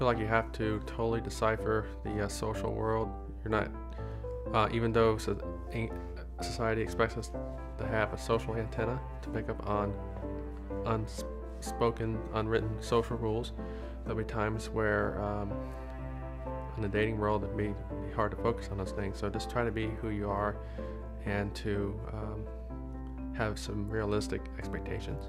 feel like you have to totally decipher the uh, social world. You're not, uh, even though eh, society expects us to have a social antenna to pick up on unspoken, unwritten social rules, there'll be times where um, in the dating world, it may be hard to focus on those things. So just try to be who you are and to um, have some realistic expectations.